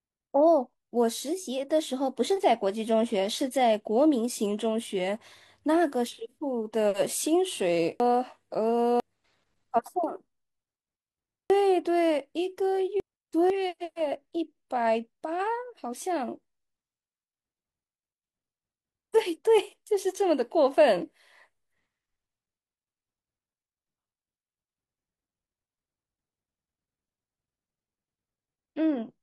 哦，我实习的时候不是在国际中学，是在国民型中学，那个时候的薪水，呃，好像对对，一个月一百八，好像，对对，就是这么的过分。嗯